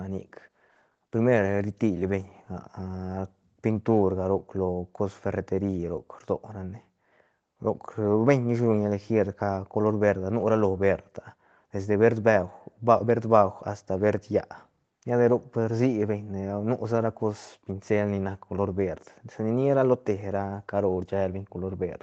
nic primer ri til beñ pinturga roc lo cos ferreteri roc rdo ra ne roc beiñ ish ruñ elegir ca color verdga nu ralo verd ah desde verd beuj bauj verd bauj asta verd yä lla de roc pues rsi beñne nusa ra cos pincel ni nac color verd sa ni nia ra lo te ra caro rshelbeñ color